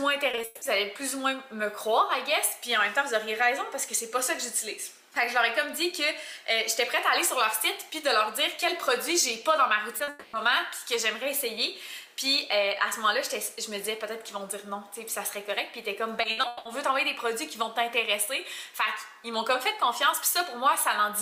moins intéressés, vous allez plus ou moins me croire, I guess, puis en même temps, vous auriez raison parce que c'est pas ça que j'utilise. Fait que je leur ai comme dit que euh, j'étais prête à aller sur leur site puis de leur dire quels produits j'ai pas dans ma routine moment puis que j'aimerais essayer. Puis euh, à ce moment-là, je me disais peut-être qu'ils vont dire non, tu puis ça serait correct. Puis ils étaient comme ben non, on veut t'envoyer des produits qui vont t'intéresser. Fait qu'ils m'ont comme fait confiance. Puis ça pour moi, ça en dit